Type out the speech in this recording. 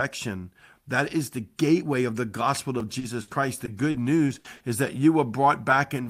resurrection. That is the gateway of the gospel of Jesus Christ. The good news is that you were brought back in